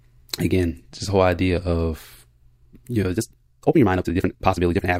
again this whole idea of you know just open your mind up to the different possibilities, different